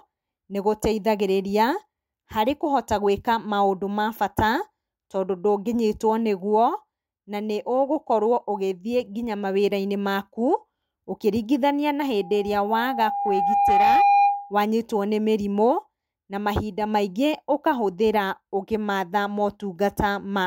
nĩgũteithagĩrĩria, kũhota gũĩka maũndũ mabata, tondũ ndũngĩnyitwo nĩguo, na nĩ ũgũkorwo ũgĩthiĩ nginya mawĩra-inĩ maku, ũkĩringithania na hindĩ ĩrĩa waga kũĩgitĩra, wanyitwo nĩ mĩrimũ, na mahinda maingĩ ũkahũthĩra ũkĩmatha motungata